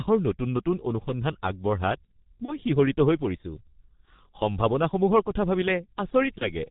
নতুন নতুন অনুসন্ধান আগবঢ়াত মই শিহৰিত হৈ পৰিছো! সম্ভাৱনাসমূহৰ কথা ভাবিলে আচৰিত লাগে।